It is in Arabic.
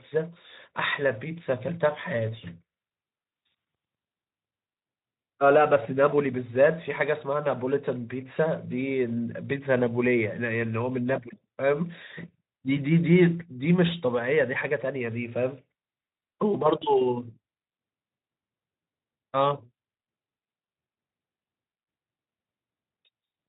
بيتزا أحلى بيتزا أكلتها في حياتي اه لا بس نابولي بالذات في حاجة اسمها نابوليتان بيتزا دي بيتزا نابولية يعني اللي هو من نابولي فاهم دي دي دي دي مش طبيعية دي حاجة تانية دي فاهم وبرضو اه